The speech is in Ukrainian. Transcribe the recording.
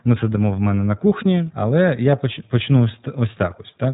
Ми сидимо в мене на кухні, але я почну ось так. Ось так